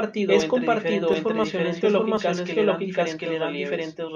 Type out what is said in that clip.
es compartido entre diferentes formaciones geológicas que le dan diferentes